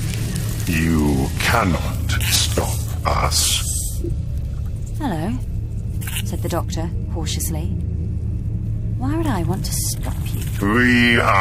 You cannot stop us. Hello, said the doctor cautiously. Why would I want to stop you? We